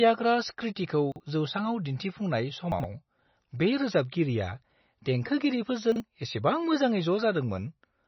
थ्यागराज कृतिखौ जौसाङाव दिन्थिफुंनाय समाव बे रोजाबगिरिया देंखोगिरिफोरजों इसेबां मोजाङै ज' जादोंमोन,